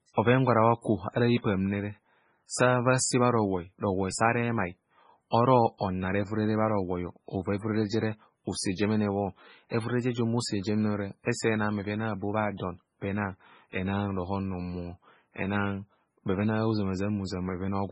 bhoven gwe ora oku ara hepaam nre sa avaa ase bha rowoi, rowoi sa remai ora onar euurere bha rowoi ova euurere ja re ova osejemene bho. Euurere ja ova osejemene re ese onana, bheven aabo bha don bhenana onana rohon romu, bhevena oʒama ʒam be ezam o bheven